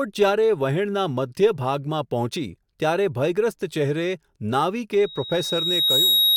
જ્યારે વહેણના મધ્ય ભાગમાં પહોંચી, ત્યારે ભયગ્રસ્ત ચહેરે, નાવિકે પ્રોફેસરને કહ્યું